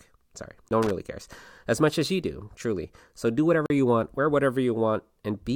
Sorry, no one really cares as much as you do, truly. So do whatever you want, wear whatever you want, and be